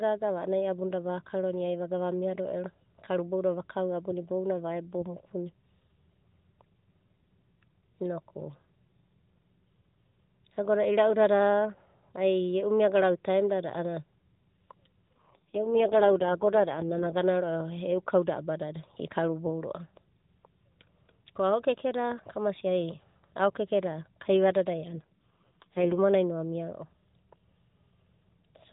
gagava a'anai abuna da vakarona ai vaga vamiado ero karubou vakau abuna vakau abuna ibounanaui vaebo mukunia inoku. Agoda ira'udada ai e'u mia garau da raemdadai a'ana nana agana ro'ava e'u kauda abadadai ikarubou ro'ava. Ko agokekeda kaivadadai a'ana ai rumanaino amia ro'ava.